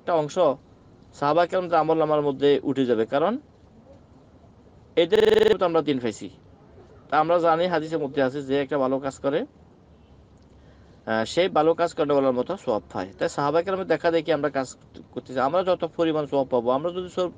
একটা অংশ সাহাবাই কেরামদের আমল আমার মধ্যে উঠে যাবে কারণ এদের তো আমরা দিন ফেসি তা আমরা জানি হাদিসের মধ্যে আছে যে একটা ভালো কাজ করে সেই ভালো কাজ করার মতো সব পায় তাই সাহাবাকে আমরা দেখা দেখি আমরা কাজ করতেছি আমরা যত পরিমাণ সব পাবো আমরা যদি সব